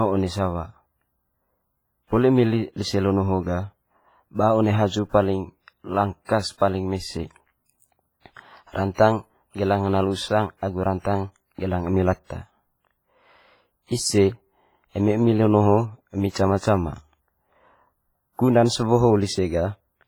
one sawa. Poli emi li- lise lono so'o gah ba one haju paling langkas paling mese rantang gelang hena le usang agu rantang gelang emi lata. Ise eme emi lono ho emi cama cama, guna'n sewo ho lise gah